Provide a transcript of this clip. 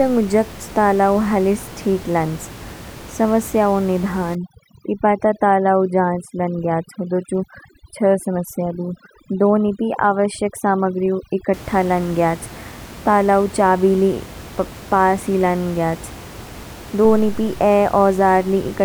पीतंगु जक्च तालाउ हालीस ठीक लान्च। समस्याउ निदान, इपा ता तालाउ जांच लानगयाच होदोचु छ समस्या दू। दो नीपी आवष्यक सामगरीयू इक्ट्ठा लानगयाच तालाउ चाबी ली पासी लानगयाच। दो नीपी ए औझार ली